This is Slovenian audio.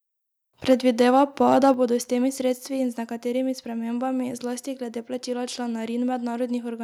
Predvideva pa, da bodo s temi sredstvi in z nekaterimi spremembami, zlasti glede plačila članarin v mednarodnih